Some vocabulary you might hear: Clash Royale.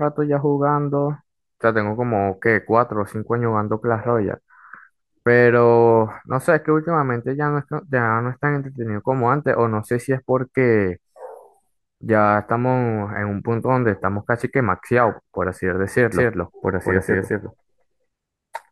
rato ya jugando. O sea, tengo como, ¿qué? Cuatro o cinco años jugando Clash Royale. Pero no sé, es que últimamente ya no, es ya no es tan entretenido como antes, o no sé si es porque ya estamos en un punto donde estamos casi que maxeados, por así decirlo, por así decirlo.